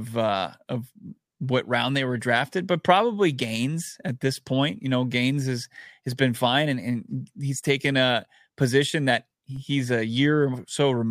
uh, of what round they were drafted? But probably Gaines at this point. You know, Gaines is has been fine, and, and he's taken a position that he's a year or so